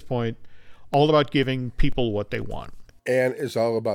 point all about giving people what they want. And it's all about